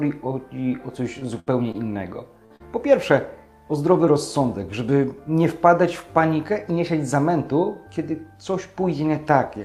chodzi o coś zupełnie innego. Po pierwsze, o zdrowy rozsądek, żeby nie wpadać w panikę i nie siać zamętu, kiedy coś pójdzie nie tak, jak